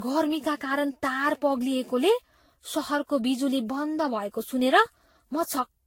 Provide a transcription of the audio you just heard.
गर्मीका कारण तार पग्लिएकोले सहरको बिजुली बन्द भएको सुनेर म छक्क